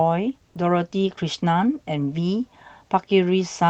Roy Dorothy Krishnan and V Pakirisamy